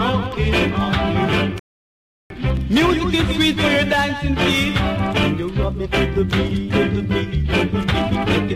for your dancing feet. and you rub me to the beat, to the beat, to the beat, make